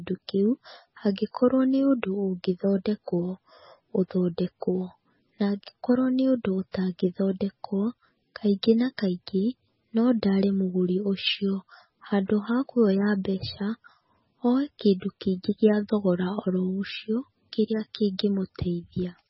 kĩu, angĩkorwo nĩ ũndũ ũngĩthondekwo, ũthondekwo, na angikorwo nĩ ũndũ ũtangĩthondekwo, kaingĩ na kaingĩ no ndaare mũgũri ũcio handũ ha kuoya mbeca oe kĩndũ kĩngĩ gĩa thogora oro ũcio kĩrĩa kĩngĩmũteithia.